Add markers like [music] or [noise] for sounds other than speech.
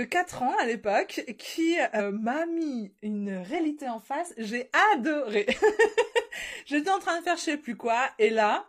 4 ans à l'époque qui m'a mis une réalité en face. J'ai adoré. [laughs] J'étais en train de faire je plus quoi et là,